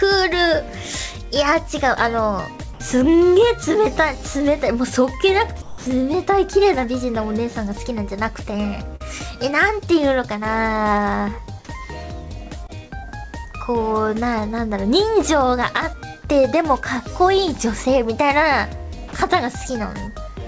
クールいや違うあのすんげえ冷たい冷たいもうそっけなくて冷たい綺麗な美人なお姉さんが好きなんじゃなくてえなんていうのかなこうななんだろう人情があってでもかっこいい女性みたいな方が好きなの